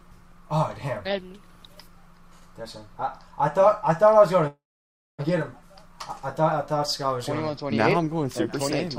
Oh damn. That's him. I I thought I thought I was gonna get him. I, I thought I thought Scott was going. to Now I'm going super saiyan.